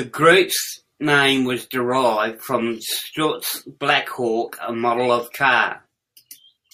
group's name was derived from the Stutz Blackhawk, a model of car.